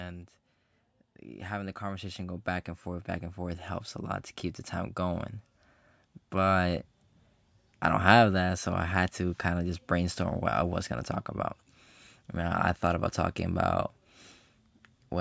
And having the conversation go back and forth, back and forth helps a lot to keep the time going. But I don't have that, so I had to kind of just brainstorm what I was going to talk about. I mean, I thought about talking about